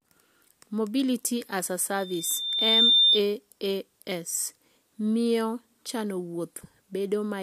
Mobility-as-a-Service (MaaS) miyo chano wuoth bedo